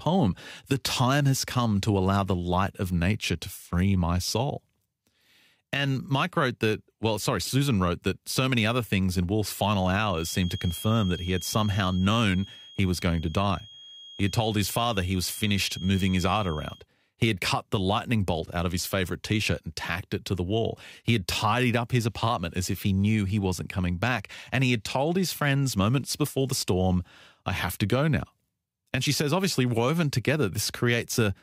poem, the time has come to allow the light of nature to free my soul. And Mike wrote that well, sorry, Susan wrote that so many other things in Wolf's final hours seemed to confirm that he had somehow known he was going to die. He had told his father he was finished moving his art around. He had cut the lightning bolt out of his favourite t shirt and tacked it to the wall. He had tidied up his apartment as if he knew he wasn't coming back. And he had told his friends moments before the storm, I have to go now. And she says, obviously, woven together, this creates a